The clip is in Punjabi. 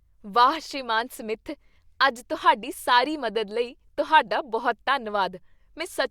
ਵਾਹ, ਸ੍ਰੀਮਾਨ ਸਮਿਥ, ਅੱਜ ਤੁਹਾਡੀ ਸਾਰੀ ਮਦਦ ਲਈ ਤੁਹਾਡਾ ਬਹੁਤ ਧੰਨਵਾਦ। ਮੈਂ